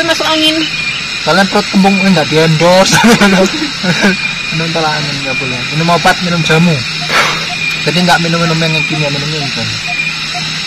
masuk angin soalnya perut kembung enggak di endorse minum tolak angin nggak boleh minum obat minum jamu jadi nggak minum minum yang kimia minumnya itu